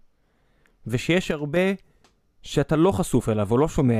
ושיש הרבה שאתה לא חשוף אליו או לא שומע